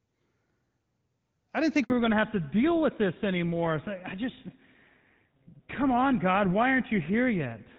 I didn't think we were going to have to deal with this anymore. I just, come on, God, why aren't you here yet?